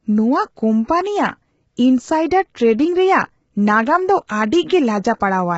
ᱱᱚᱶᱟ ᱠᱳᱢᱯᱟᱱᱤᱭᱟᱜ insider trading ᱨᱮᱭᱟᱜ ᱱᱟᱜᱟᱢ ᱫᱚ ᱟᱹᱰᱤᱜᱮ ᱞᱟᱡᱟᱯᱟᱲᱟᱣᱟᱱ